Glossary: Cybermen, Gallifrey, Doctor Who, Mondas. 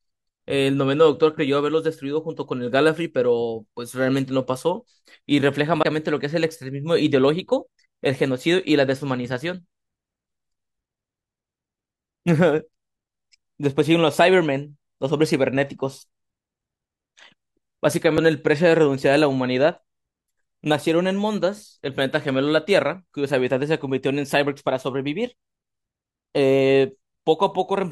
El noveno doctor creyó haberlos destruido junto con el Gallifrey, pero pues realmente no pasó. Y reflejan básicamente lo que es el extremismo ideológico, el genocidio y la deshumanización. Después siguen los Cybermen, los hombres cibernéticos. Básicamente son el precio de renunciar de la humanidad. Nacieron en Mondas, el planeta gemelo de la Tierra, cuyos habitantes se convirtieron en cyborgs para sobrevivir. Eh, poco a poco